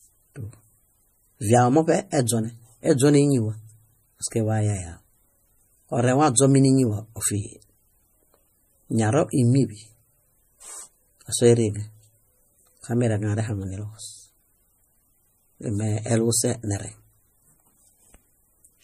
tú. Viao muṗe eźuone, eźuon éñiwa paske wayayaho. Orẽwa oźomi néñiwa ófihi: ñaro, ímieḃi asoiriŋe. Axamireŋ arehaŋuniloos. Íi meluse nereŋ.